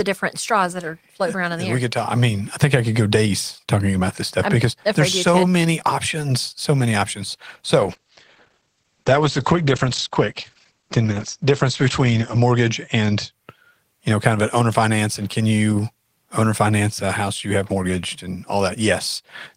the different straws that are floating around in the and air. We could talk. I mean, I think I could go days talking about this stuff I'm because there's so could. many options, so many options. So that was the quick difference. Quick, ten minutes difference between a mortgage and you know, kind of an owner finance, and can you owner finance a house you have mortgaged and all that? Yes,